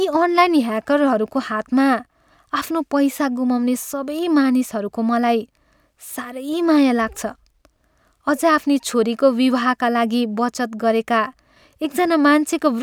यी अनलाइन ह्याकरहरूको हातमा आफ्नो पैसा गुमाउने सबै मानिसहरूको मलाई साह्रै माया लाग्छ। अझ आफ्नी छोरीको विवाहका लागि बचत गरेका एकजना मान्छेको